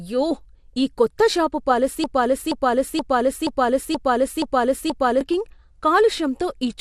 అయ్యో! ఈ కొత్త షాపు పాలసీ పార్కింగ్, కాలుష్యంతో ఈ